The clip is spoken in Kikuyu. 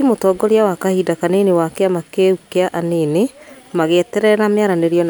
mũtongoria wa kahinda kanini wa kĩama kĩu kĩa anini . Magiĩterera mĩaranĩrio